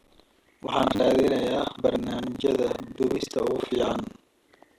Waxaan raadineynaa barnaamijyada duubista ugu fiican.